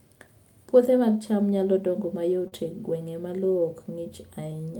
Puothe mag cham nyalo dongo mayot e gwenge ma lowo ok ong'ich ahinya